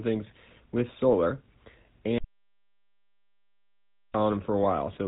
things with solar. And following him for a while, so